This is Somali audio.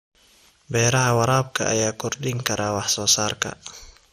Beeraha waraabka ayaa kordhin kara wax soo saarka.